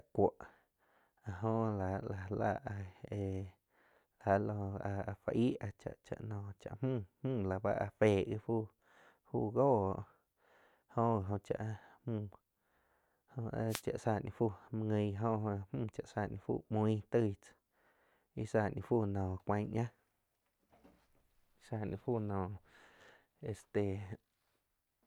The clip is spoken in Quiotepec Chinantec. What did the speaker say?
cuóh áh jó la-la ja la áh éh ha fu aigh cha nuam cha mju-mju la ba áh féh gi fu góo jo ih oh cha mju áh cha sáh ni fú muo guin jo mju cha tzá ni fu muig toig tzá íh tzá ni fú cuain ña, sáh ni fu naum este,